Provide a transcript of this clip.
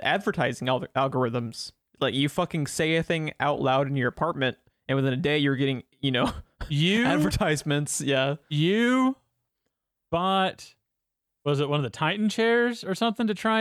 advertising al- algorithms. Like you fucking say a thing out loud in your apartment, and within a day you're getting you know you advertisements. Yeah, you bought was it one of the Titan chairs or something to try